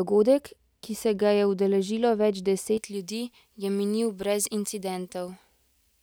Dogodek, ki se ga je udeležilo več deset ljudi, je minil brez incidentov.